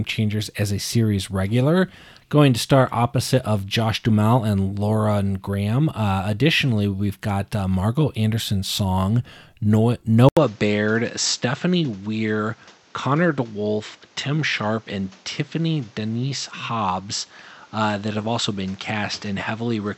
Changers as a series regular, going to star opposite of Josh Duhamel and Lauren Graham. Uh, additionally, we've got uh, Margot Anderson Song, Noah, Noah Baird, Stephanie Weir, Connor DeWolf, Tim Sharp, and Tiffany Denise Hobbs. Uh, that have also been cast in heavily